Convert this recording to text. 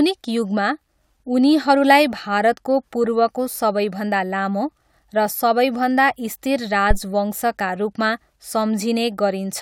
आधुनिक युगमा, उनीहरूलाई भारतको पूर्वको सबैभन्दा लामो र सबैभन्दा स्थिर राजवंशका रूपमा सम्झिने गरिन्छ।